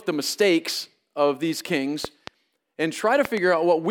at the mistakes of these kings and try to figure out what we